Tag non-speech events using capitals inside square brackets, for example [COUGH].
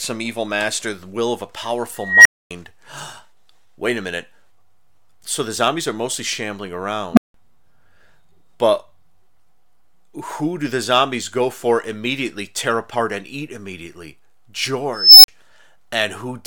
some evil master, the will of a powerful mind. [GASPS] Wait a minute. So the zombies are mostly shambling around, but who do the zombies go for immediately, tear apart and eat immediately? George. And who